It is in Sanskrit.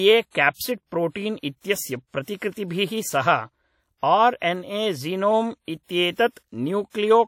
ए क्याप्सिड् प्रोटीन् इत्यस्य प्रतिकृतिभिः सह आर् एन् ए जीनोम् इत्येतत् न्यूक्लियोक्याप्सिड्